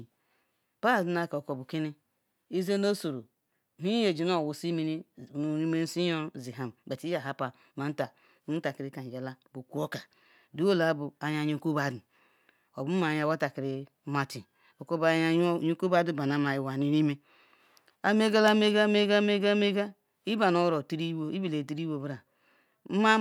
nu okwu izenme osoro iyon na nshini n han iya happe bayala bokwo oka ihinrukin ihinu oko bado bialamm amegal megal then nu oko badon bialam ba bana rimo ro betiri iwo bet miyan